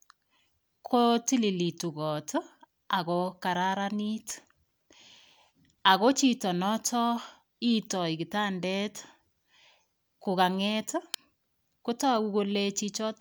kotililitu kot ako kararanit ako chito noto iitoi kitandet kokang'et kotoku kole chichoto